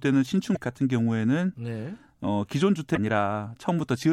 신축 같은 경우에는 네. 어, 기존 주택이 아니라 처음부터 지을